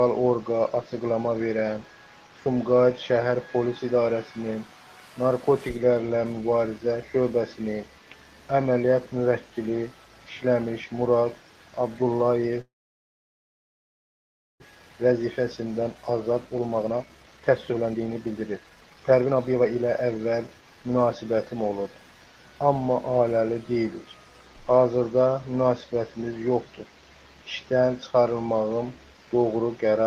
orqa açıqlama verən Sumqayıt Şəhər Polis İdarəsinin Narkotiklərlə Mübarizə Şöbəsinin əməliyyat müvəkkili işləmiş Murad Abdullayev vəzifəsindən azad olunmağına təəssüfləndiyini bildirib. Pərvin Abiyeva ilə əvvəl münasibətim olub, amma ailəli deyilik. Hazırda münasibətimiz yoxdur. İşdən çıxarılmağım doğru qərar